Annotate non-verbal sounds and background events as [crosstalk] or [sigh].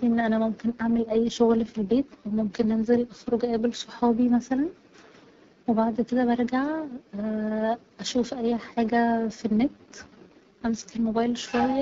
إن أنا ممكن اعمل اي شغل في البيت و ممكن انزل اخرج أقابل صحابي مثلا و بعد كده برجع [hesitation] أشوف اي حاجة في النت امسك الموبايل شوية